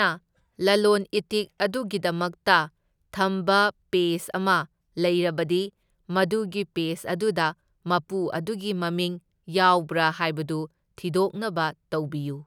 ꯂꯂꯣꯟ ꯏꯇꯤꯛ ꯑꯗꯨꯒꯤꯗꯃꯛꯇ ꯊꯝꯕ ꯄꯦꯖ ꯑꯃ ꯂꯩꯔꯕꯗꯤ ꯃꯗꯨꯒꯤ ꯄꯦꯖ ꯑꯗꯨꯗ ꯃꯄꯨ ꯑꯗꯨꯒꯤ ꯃꯃꯤꯡ ꯌꯥꯎꯕ꯭ꯔꯥ ꯍꯥꯢꯕꯗꯨ ꯊꯤꯗꯣꯛꯅꯕ ꯇꯧꯕꯤꯌꯨ꯫